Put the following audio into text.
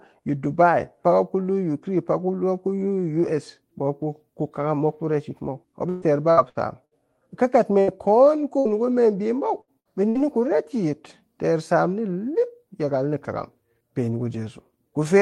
yi dubai, pak mop ku lu yi ukrine, pakmop ku lu op yi us mop ku kɨkam ku retyit muw mop ɗi ter ba sam. kɨ kat mee koon kuni ku meɓi muw ɓe nini ku retyit ter sam ni lip yakal ni kɨkam peniku jesu, ku firr